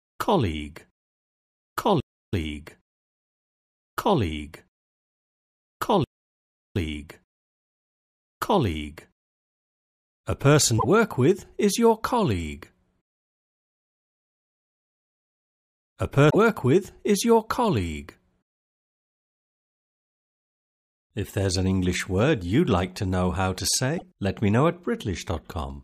colleague colleague colleague colleague colleague a person work with is your colleague a person work with is your colleague If there's an English word you'd like to know how to say, let me know at Britlish.com.